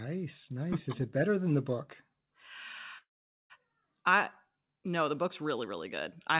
Nice, nice. is it better than the book? I no, the book's really, really good. I